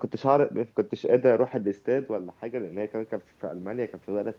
كنتش عارف ما كنتش قادر أروح الاستاد ولا حاجة لأن هي كمان كانت في ألمانيا كانت في بلد